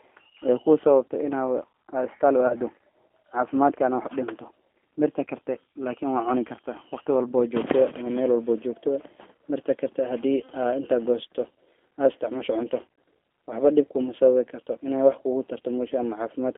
kusawabi karta marka aad iistal uu ado oo cafimadka wax udinto mirta karte wad cuni karta marwlbo iyo meel walbo ad jogto mirta karte hadi ad inta gosato sd cunto waxbo dib kumasawabi karto in ey wax kugutarto ama cafimadka